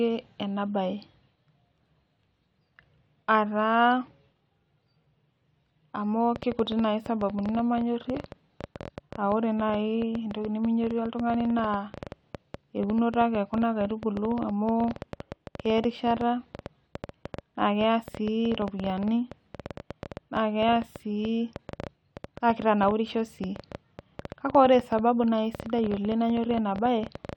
ena bae, ataa amu kitutik naaji sababuni nemanyorie, ore naaji entoki niminyorie, oltungani naa eunoto ake ekuna kaitubulu amu keya erishata, naa keya sii iropiyiani, naa kitanaurisho sii. kake ore sababu naaji sidai oleng nanyorie ena bae